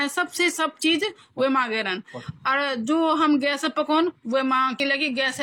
सबसे सब चीज़ वेमा गे रंद और जू हम गैस म पकौंद वेमा क़िले की गैसे